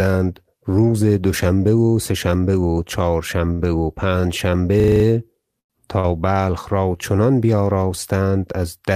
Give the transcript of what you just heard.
روز دوشنبه و سهشنبه و چهارشنبه و پنجشنبه تا بلخ را چنان بیاراستند از در